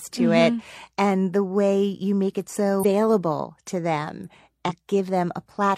to mm-hmm. it. And the way you make it so available to them give them a